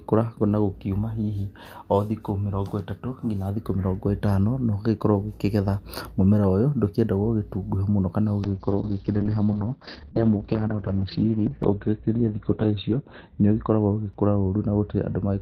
kuona gũkiuma hihi o thiko mĩrongo ĩtatũ ngina thikũ mĩrongo ĩtano no ũgagĩkorwo ũgĩkĩgetha. Mũmera ũyũ ndũkĩendagwo ũgĩtungũhe mũno kana ũgĩkorwo ũgĩkĩneneha mũno. Nĩ amu ũkĩhana o ta mĩciri ũngĩ gĩkĩria thikũ ta icio nĩ ũgĩkoragwo ũgĩgĩkũra ũru na gũtiri andũ magĩkoragwo